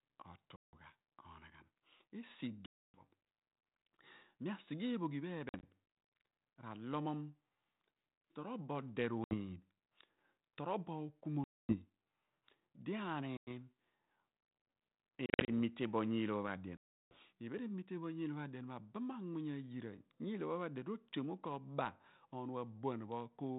otuugha onaghan esi iduon mi asighe eephoghi pho ephen r'alomom torobo ode r'oniin torobo okumoroye di amin phen r''emite bo nyilo pho adien idi r'emite bo mem amuen ba manm uny ayira nyid ipho adien ro/tue mun koba ohnu abuan pho ko